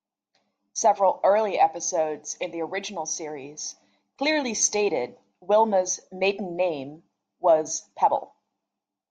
Several early episodes in the original series clearly stated Wilma's maiden name was Pebble.